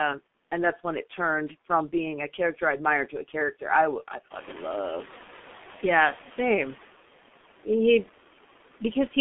And that's when it turned from being a character I admired to a character I, I fucking loved. Yeah, same. He because